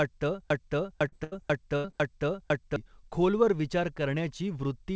वाटत खोलवर विचार करण्याची वृत्ती